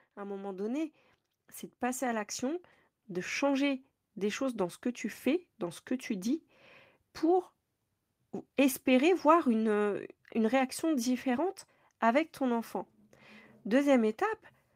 à un moment donné, c'est de passer à l'action, de changer des choses dans ce que tu fais, dans ce que tu dis, pour espérer voir une réaction différente avec ton enfant. Deuxième étape,